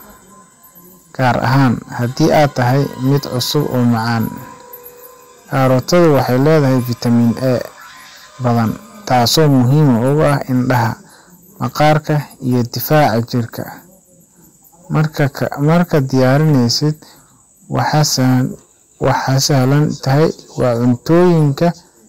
gaar ahaan haddii ay tahay mid cusub oo macaan. Karootada waxay leedahay fitamiin A badan, taasoo aad muhiim ugu ah indhaha, maqaarka, iyo difaaca jirka. Marka, diyaarinteeda waa sahlan tahay, cuntooyinkana